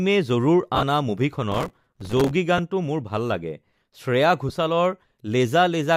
মে জৰুৰ আনা মুভিখনৰ জৌগি গানটো মোৰ ভাল লাগে, শ্ৰেয়া ঘোছলৰ লেজা লেজা